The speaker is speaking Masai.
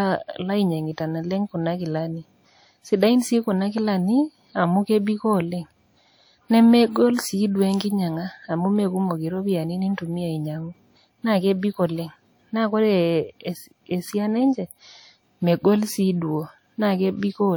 naa ninche olyiangiita ,sidain sii kuna kilani amu kebiko oleng nemebikoo oleng enkinyanga amu kekumok ropiyiani nainyangunyieki na kebik oleng na ore ee ee esai ninche megol si duo na kebikoo